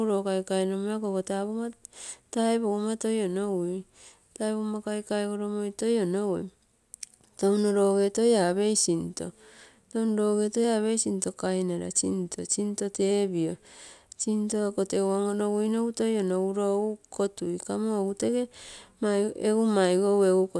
loo kaikai nomoi akoso taa tai pagomma toi onogui. Toi pogamma kaikai goromoi toi onogui touno loge toi apei sinto touno lose toi apei sinto kainara, sinto, sinto, sinto tepio sinto eko tegu ono onoguinogu toi onoguio egu kotui kamo egu tese maigou egu